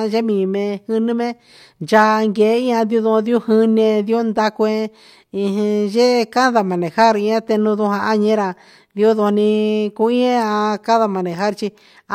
yeemime junumé chan kein ña'a yunun ndió, njune ndion ndakué inyii nde cada manejar ña te nduñujan ña'a ñenra'a ñoo ndonii kueña cada manejar chí